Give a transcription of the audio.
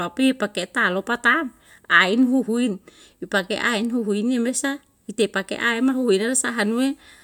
la pe pake ta'alopa taa'm ain huhui pake ain huhui ni mesa ite pake aem huhuin saha nue